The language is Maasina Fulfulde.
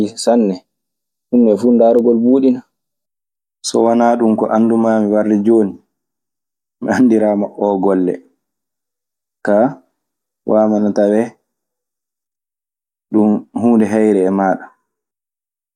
sanne. Ɗun nee fuu ndarugol buuɗi na."